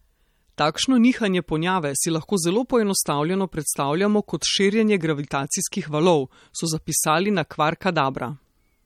Takšno nihanje ponjave si lahko zelo poenostavljeno predstavljamo kot širjenje gravitacijskih valov, so zapisali na Kvarkadabra.